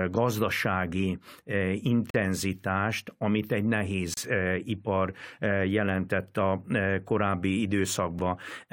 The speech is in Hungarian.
gazdasági intenzitást, amit egy nehéz ipar jelentett a korábbi időszakban.